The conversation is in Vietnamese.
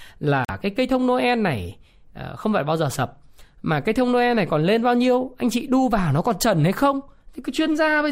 là cái cây thông noel này à, không phải bao giờ sập mà cây thông noel này còn lên bao nhiêu anh chị đu vào nó còn trần hay không thì cái chuyên gia bây